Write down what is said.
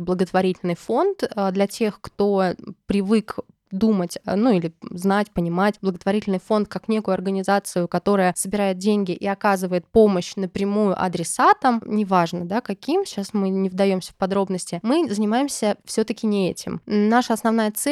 благотворительный фонд а, для тех, кто привык думать, э, ну или знать, понимать благотворительный фонд как некую организацию, которая собирает деньги и оказывает помощь напрямую адресатам, неважно, да, каким, сейчас мы не вдаемся в подробности, мы занимаемся все-таки не этим. Наша основная